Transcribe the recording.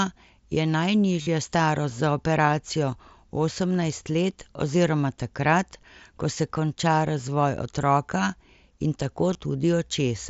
je najnižja starost za operacijo osemnajst let oziroma takrat, ko se konča razvoj otroka in tako tudi očesa.